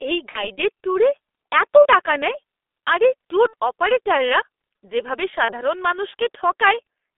এই গাইডেড ট্যুরে এত টাকা নেয় আর এই ট্যুর অপারেটররা যেভাবে সাধারণ মানুষকে ঠকায়